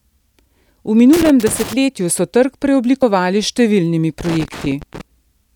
V minulem desetletju so trg preoblikovali s številnimi projekti.